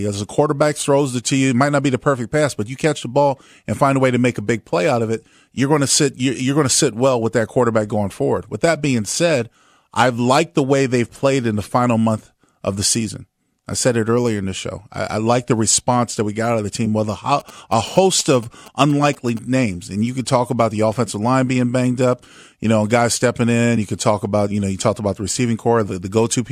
As a quarterback throws it to you, it might not be the perfect pass, but you catch the ball and find a way to make a big play out of it. You're going to sit, you're going to sit well with that quarterback going forward. With that being said, I've liked the way they've played in the final month of the season. I said it earlier in the show. I, I like the response that we got out of the team with a, a host of unlikely names. And you could talk about the offensive line being banged up, you know, guys stepping in. You could talk about, you know, you talked about the receiving core, the, the go-to